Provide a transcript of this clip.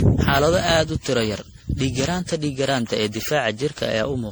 Xaalado aad u tiro yar, dhiig-yaraanta dhiig-yaraanta ee difaaca jirka ayaa u